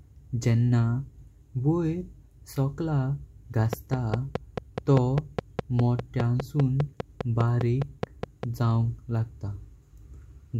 जेन्ना व्यार सोकला घसता तो मोठ्यासून बारीक जावंक लागत।